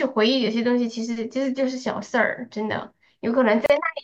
回忆有些东西，其实就是就是小事儿，真的。有可能在那